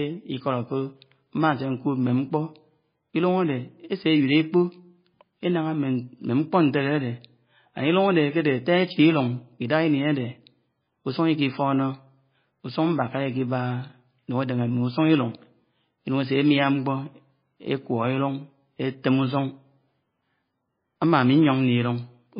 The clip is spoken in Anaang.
ikọd ákọlo, mmá se nkúd mme nkpo ilúng áde ése éwíle ekpo enám mme mkpo ntélé dede, ilung áde ákede átá echid ilung idaha ini áde usun ikifọnọ usún mkbákálá ikibaha ánún adéhé mme usún ilúng enún esémia nkpo ekuok ilung etem usún ámá ámi ṇyón ṇli ilúng